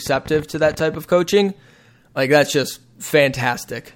receptive to that type of coaching, like that's just fantastic.